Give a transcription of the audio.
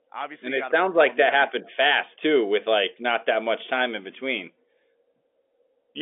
obviously, and it sounds like that happened fast too, with like not that much time in between.